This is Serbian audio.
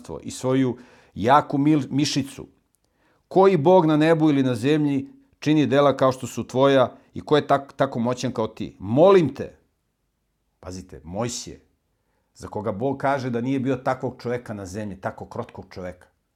i svoju jaku mišicu, koji Bog na nebu ili na zemlji čini dela kao što su tvoja i ko je tak, tako moćan kao ti. Molim te, pazite, Mojsije, za koga Bog kaže da nije bio takvog čoveka na zemlji, tako krotkog čoveka.